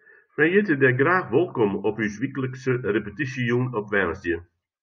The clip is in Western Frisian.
Wy hjitte dy graach wolkom op ús wyklikse repetysjejûn op woansdei.